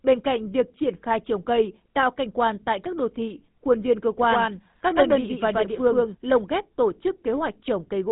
Bên cạnh việc triển khai trồng cây, tạo cảnh quan tại các đô thị, khuôn viên cơ quan, các đơn vị và địa phương lồng ghép tổ chức kế hoạch trồng cây gỗ